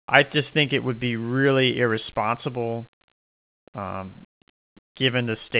I just think it would be really irresponsible, um, given the